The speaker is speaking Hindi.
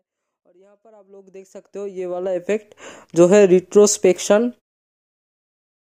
और यहाँ पर आप लोग देख सकते हो ये वाला इफेक्ट जो है रिट्रोस्पेक्शन ठीक है इसके ऊपर क्लिक